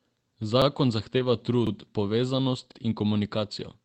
Zakon zahteva trud, povezanost in komunikacijo.